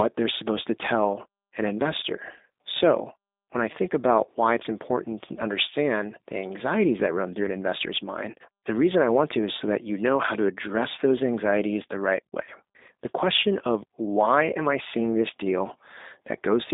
they're supposed to tell an investor. So when I think about why it's important to understand the anxieties that run through an investor's mind, the reason I want to is so that you know how to address those anxieties the right way. The question of why am I seeing this deal that goes through